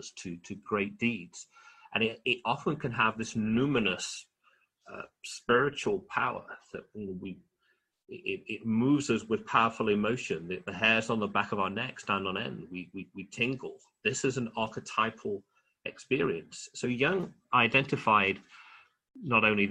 to to great deeds, and it, it often can have this numinous spiritual power that we it, it, moves us with powerful emotion. The, the, hairs on the back of our neck stand on end. We, we, we tingle. This is an archetypal experience. So Jung identified not only